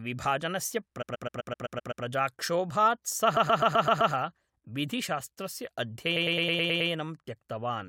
देशविभाजनस्य प्रजाक्षोभात् सः विधिशास्त्रस्य अध्ययनं त्यक्तवान्।